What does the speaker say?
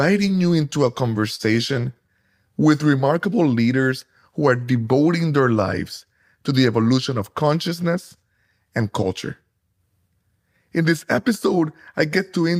inviting you into a conversation with remarkable leaders who are devoting their lives to the evolution of consciousness and culture. In this episode, I get to